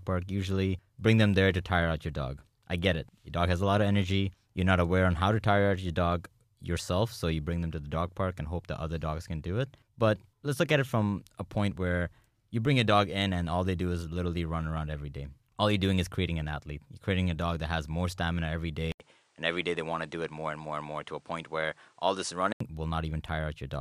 park usually bring them there to tire out your dog. I get it. Your dog has a lot of energy. You're not aware on how to tire out your dog yourself, so you bring them to the dog park and hope that other dogs can do it. But let's look at it from a point where you bring a dog in and all they do is literally run around every day. All you're doing is creating an athlete. You're creating a dog that has more stamina every day, and every day they want to do it more and more and more to a point where all this running will not even tire out your